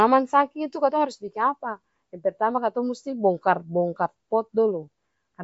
tanaman saki itu katong harus biking apa, yang pertama katong musti bongkar-bongkar pot dolo